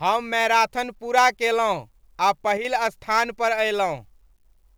हम मैराथन पूरा केलहुँ आ पहिल स्थान पर अयलहुँ।